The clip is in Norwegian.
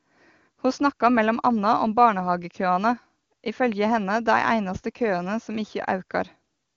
Ho snakka mellom anna om barnehagekøane, i følgje henne dei einaste køane som ikkje aukar.